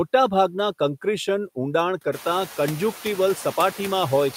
મોટા ભાગના કન્ક્રીશન ઊંડાણ કરતાં કંજંકટાઇવલ સપાટીમાં હોય